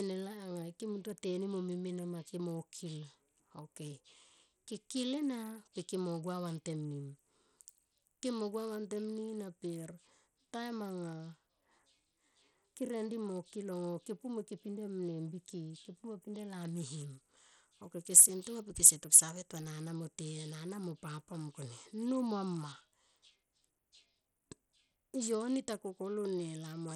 laik anga ke mungtua tenim mo mimem enama kemo kil. Ok ke kil ena pe kemo gua vantem nim. Kemo gua vantem ni per taim anga ke rendi mo kil o kepu mo ke pindia ne mbike ke pu me pidia lamihem ok kese ntonga mo kese toksave to nana mo tenam nana mo papa munkone nou mo a mma yoni ta kokolo ne lamihua